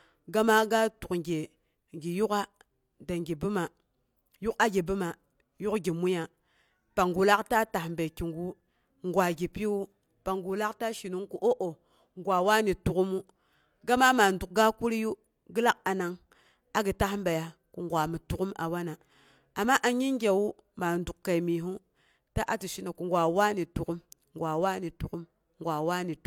gɨmaa ga tuk gye gi yuk'a dangngi bəoma. Yuk a gi bəoma, yuk muiya pangu laak ta tasbəi kigu gwa gi piwu, pangu laak ta shenong ko oh- oh gwa wani tuk'umu. gɨmaa ma dukga kuriiyu, a gi tasbəiya ko gwami tuk'um a wana. ama a yingewu maa duk kəi myessu, ta a tɨ shena ko gwa wani tuk'um, gwa wani tuk'um, gwa wani